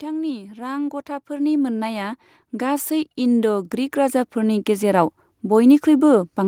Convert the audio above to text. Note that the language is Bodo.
बिथांनि रां गथाफोरनि मोन्नाया गासै इन्ड' ग्रीक राजाफोरनि गेजेराव बयनिख्रुुइबो